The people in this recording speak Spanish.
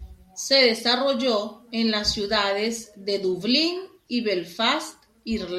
Se desarrolló en las ciudades de Dublín y Belfast,